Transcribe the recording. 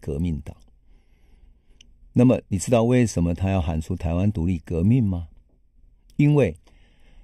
革命党”。那么，你知道为什么他要喊出“台湾独立革命”吗？因为